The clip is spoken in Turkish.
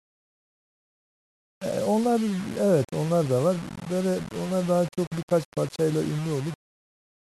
Ee, Onlar evet onlar da var. Böyle onlar daha çok birkaç parçayla ünlü olup